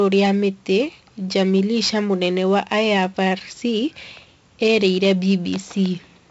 rĩa mĩti ,Jamie LeSeur mũnene wa IFRC erire BBC.